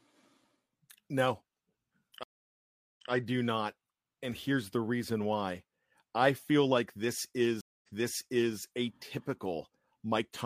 No. I do not. And here's the reason why. I feel like this is a typical Mike